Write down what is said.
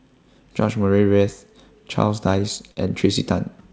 George Murray Reith Charles Dyce and Tracey Tan